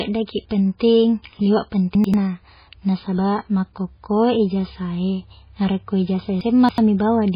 makkeddaki penting liweq pentingna nasabaq makkukku e ijasa e narekko ijasa sma mi bawang